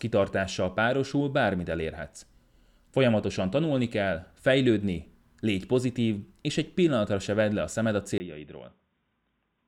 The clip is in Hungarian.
kitartással párosul, bármit elérhetsz. Folyamatosan tanulni kell, fejlődni, légy pozitív, és egy pillanatra se vedd le a szemed a céljaidról.